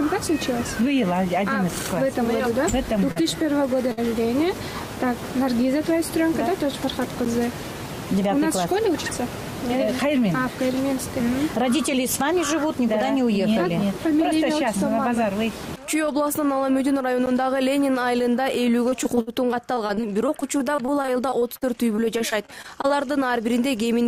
классе училась? Была, ну, 11 а, класс. в этом ну, году, да? В этом году. 2001 году. года рождения. Так, Наргиза твоя сестренка, да? да? Тоже Фархат класс. У нас класс. в школе учится? Хайрмен. Э, а, в Хайрменске. Родители с вами живут, никуда да. не уехали? Нет, нет. Просто сейчас на базар вы. Чүй обласынын Аламөдүн районундагы Ленин айылында элүүгө чукул түтүн катталган. Бирок учурда бул айылда 34 үй бүлө жашайт. Алардын ар биринде кеминде